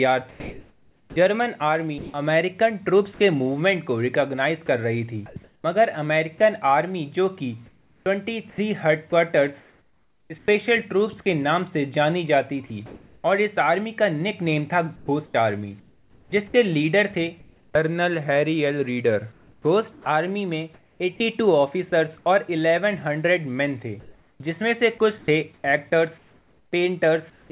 तैयार थी German army American troops के मूवमेंट को रिकॉग्नाइज कर रही थी मगर अमेरिकन आर्मी जो कि 23 हेडक्वार्टर्स स्पेशल ट्रूप्स के नाम से जानी जाती थी और इस आर्मी का निक नेम था घोस्ट आर्मी जिसके लीडर थे colonel Harry L Reeder ghost army में 82 ऑफिसर्स और 1100 मेन थे जिसमें से कुछ थे एक्टर्स पेंटर्स